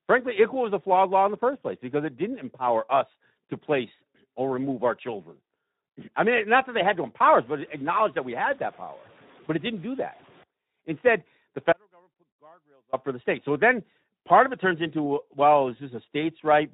Frankly, ICWA was a flawed law in the first place because it didn't empower us to place or remove our children. I mean, not that they had to empower us, but acknowledge that we had that power. But it didn't do that. Instead, the federal up for the state. So then part of it turns into, well, is this a states' right